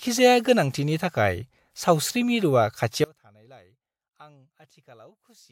जायखिजाया गोनांथिनि थाखाय सावस्रि मिरुआ खाथियाव